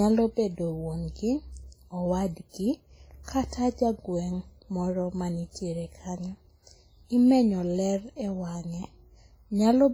nyalo bedo wuon gi owadgi kata jagweng' moro manitiere kanyo. Imenyo ler e wang'e, nyalo